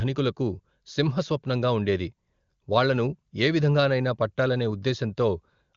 ధనికులకు సింహస్వప్నంగా ఉండేది వాళ్లను ఏవిధంగానైనా పట్టాలనే ఉద్దేశంతో